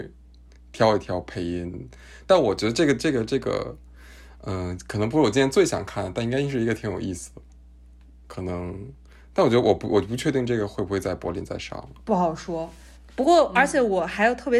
挑一挑配音。但我觉得这个这个这个，嗯，可能不是我今天最想看，但应该是一个挺有意思的。可能，但我觉得我不我不确定这个会不会在柏林再上，不好说。不过，而且我还有特别